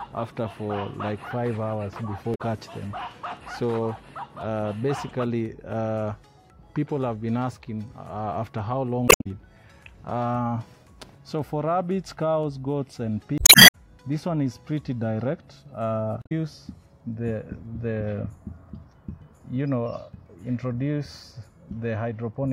after for like five hours before catch them. So uh, basically, uh, people have been asking uh, after how long feed. Uh, so for rabbits, cows, goats, and this one is pretty direct. Uh, introduce the the you know introduce the hydroponic